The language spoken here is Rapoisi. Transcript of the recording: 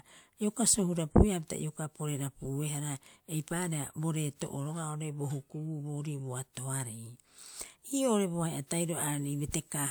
ioka sohurapuuia hapita ioka porerapuuehara eipaareha bo reto'oo roga'a oo'ore bo hukubuu boorii boatoarei. Bo ahe'a tahiro iarei betekaa-